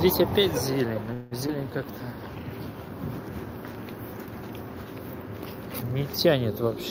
Здесь опять зелень, но зелень как-то... не тянет вообще,